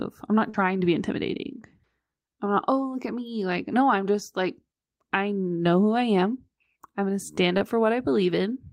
move. I'm not trying to be intimidating. I'm not, oh, look at me. Like, no, I'm just like, I know who I am. I'm going to stand up for what I believe in